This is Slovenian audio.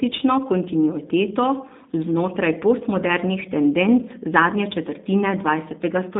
kontinuiteto znotraj postmodernih tendenc zadnje četrtine dvajsetega